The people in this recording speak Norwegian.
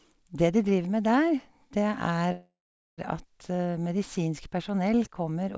Det de driver med der, det er at medisinsk personell kommer